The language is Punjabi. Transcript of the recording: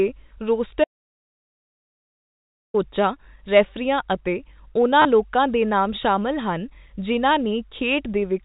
ਰੋਸਟਰ ਕੋਚਾਂ, ਰੈਫ਼ਰੀਆਂ ਅਤੇ ਉਹਨਾਂ ਲੋਕਾਂ ਦੇ ਨਾਮ ਸ਼ਾਮਿਲ ਹਨ, ਜਿਨ੍ਹਾਂ ਨੇ ਖੇਡ ਦੇ